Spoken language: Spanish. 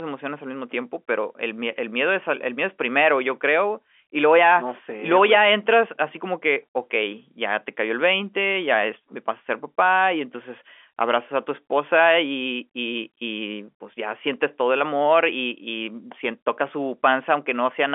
emociones al mismo tiempo, pero el, miedo, es, el miedo es primero, yo creo, y luego ya, luego ya entras así como que, ok, ya te cayó el 20, ya es, me pasa a ser papá, y entonces abrazas a tu esposa y, y, pues ya sientes todo el amor y, y toca su panza, aunque no sea